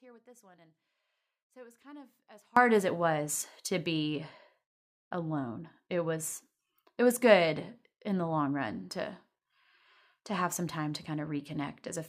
hard as it was to be alone. It was it was good in the long run to to have some time to kind of reconnect as a